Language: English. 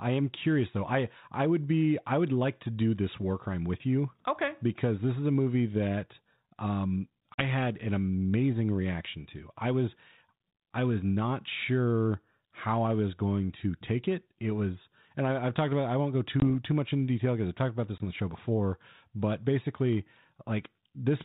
I am curious though. I I would be I would like to do this war crime with you. Okay. Because this is a movie that um had an amazing reaction to. I was I was not sure how I was going to take it. It was, and I, have talked about. I won't go too too much into detail because I've talked about this on the show before. But basically, like this